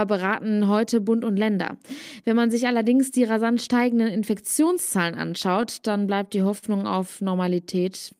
beraten heute Bund und Länder. Wenn man sich allerdings die rasant steigenden Infektionszahlen anschaut, dann bleibt die Hoffnung auf Normalität